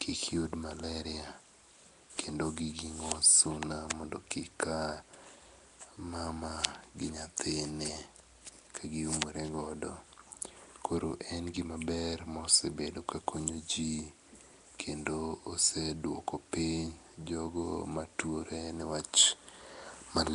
kik gi yud malaria kendo gi gingo suna mondo kik ka mama gi nyathine ka gi umore godo. Koro en gi ma ber ma osebdo ka konyo ji kendo oseduoko piny jogo ma tuore ne wach